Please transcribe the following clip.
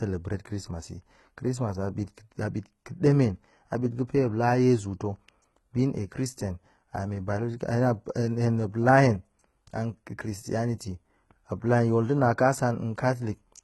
Cellebrate chrismas e chrismas a bit a bit ga̱ demen, a bit ga̱fe muap la yezu to being a christian am a biologica hen a hen hen muap la hen an christianity muap la hen yol de na kasan an catholic